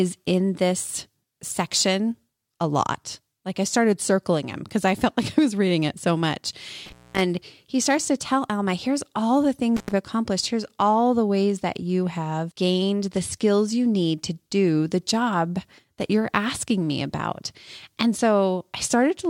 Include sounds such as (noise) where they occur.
is in this section a lot. Like I started circling him because I felt (laughs) like I was reading it so much. And he starts to tell Alma, here's all the things accomplished. Here's all the ways that you have gained the skills you need to do the job that you're asking me about. And so I started to